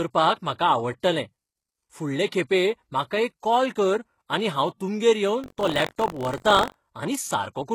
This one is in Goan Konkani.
करपाक म्हाका आवडटलें. फुडलें खेपें म्हाका एक कॉल कर आनी हांव तुमगेर येवन तो लॅपटॉप व्हरतां आनी सारको